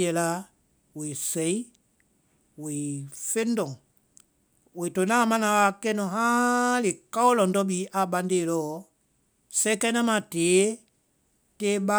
láa woe sɛi, woei fɛŋ lɔŋ. Woei tona amana wa kɛnu haŋlii kao lɔndɔ́ bee a baŋndee lɔɔ, sɛikɛnɛma tée, tée